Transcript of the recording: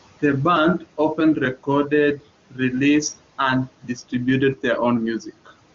The band often recorded, released and distributed their own music.